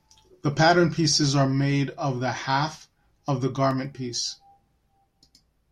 The pattern pieces are made of the half of the garment piece.